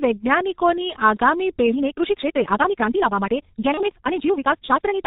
વૈજ્ઞાનિકોની આગામી પેઢીને કૃષિક્ષેત્રે આગામી ક્રાંતિ લાવવા માટે જેનોમિક્સ અને જીવવિકાસશાસ્ત્રની